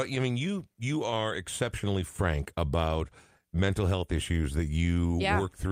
I mean, you you are exceptionally frank about mental health issues that you yeah. work through